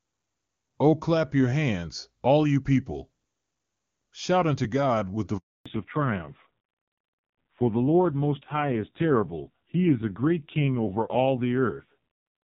O clap your hands, all you people. Shout unto God with the voice of triumph. For the Lord Most High is terrible, he is a great king over all the earth.